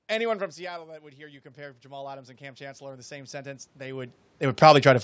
Anyone from Seattle that would hear you compare Jamal Adams and Kam Chancellor in the same sentence, they would they would probably try to